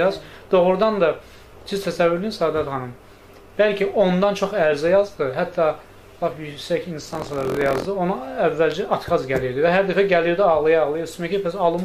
yaz. Doğrudan da Siz təsəvvür edin, Sadət xanım. Bəlkə ondan çox ərizə yazdı, hətta lap yüksək instansiyalarda yazdı. Ona əvvəlcə atxaz gəlirdi və hər dəfə gəlirdi ağlaya-ağlaya. Üstümə ki, bəs alınmır